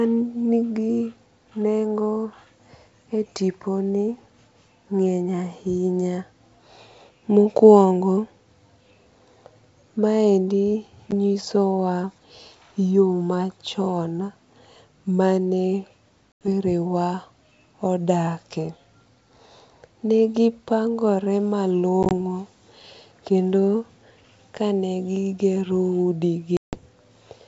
manigi nengo e tipo ni ng'eny ahinya. Mokuongo maendi nyiso wa yo machon mane kwere wa odake. Negi pangore malong'o kendo kane gi gigero udi gi